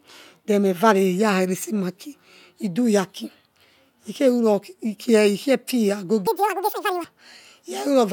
then me vare irarese emaki iduyaki ikheruroki ikiefo agogo edge or agoge ese ivare owa ikhakeru rovare